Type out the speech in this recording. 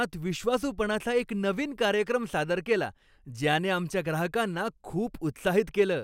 विश्वासूपणाचा एक नवीन कार्यक्रम सादर केला ज्याने आमच्या ग्राहकांना खूप उत्साहित केलं.